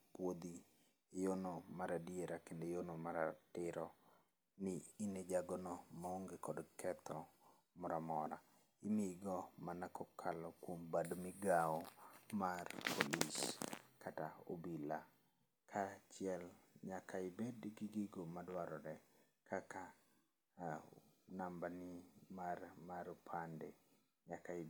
puodhi e yo no mar adiera kendo yo no ma ratiro ni in e jago no ma onge kod ketho moramora. Imii go mana kokalo kuom bad migao wa polis kata obila. Kachiel nyaka ibed gi gigo ma dwarore kaka namba ni mar opande, nyaka